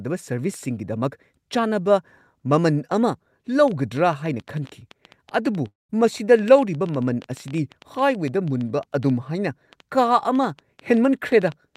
ꯁꯔꯚꯤꯁꯁꯤꯡꯒꯤꯗꯃꯛ ꯆꯥꯟꯅꯕ ꯃꯃꯟ ꯑꯃ ꯂꯧꯒꯗ꯭ꯔꯥ ꯍꯥꯏꯅ ꯈꯟꯈꯤ, ꯑꯗꯨꯕꯨ ꯃꯁꯤꯗ ꯂꯧꯔꯤꯕ ꯃꯃꯟ ꯑꯁꯤꯗꯤ ꯍꯥꯏꯋꯦꯗ ꯃꯨꯟꯕ ꯑꯗꯨꯝꯍꯥꯏꯅ ꯀꯥ ꯑꯃ ꯍꯦꯟꯃꯟꯈ꯭ꯔꯦꯗꯥ !